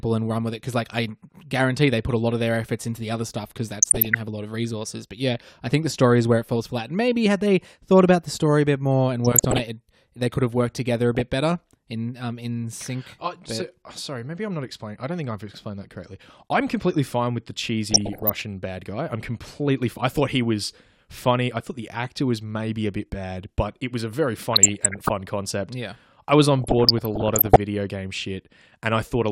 and run with it because like I guarantee they put a lot of their efforts into the other stuff because that's they didn't have a lot of resources. But yeah, I think the story is where it falls flat. And maybe had they thought about the story a bit more and worked on it, it they could have worked together a bit better in um in sync. Uh, so, oh, sorry, maybe I'm not explaining. I don't think I've explained that correctly. I'm completely fine with the cheesy Russian bad guy. I'm completely. F- I thought he was funny. I thought the actor was maybe a bit bad, but it was a very funny and fun concept. Yeah, I was on board with a lot of the video game shit, and I thought a